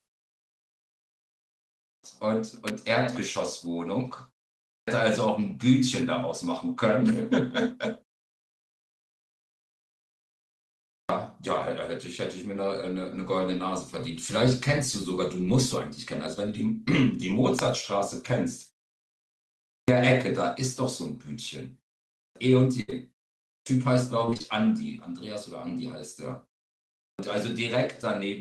Und, und, und Erdgeschosswohnung. hätte also auch ein Bütchen daraus machen können. Ja, ja, ja, da hätte ich, hätte ich mir eine, eine, eine goldene Nase verdient. Vielleicht kennst du sogar, du musst du eigentlich kennen. Also wenn du die, die Mozartstraße kennst, der Ecke, da ist doch so ein Bütchen. Seit eh und je. Typ heißt, glaube ich, Andi. Andreas oder Andi heißt er. und also direkt daneben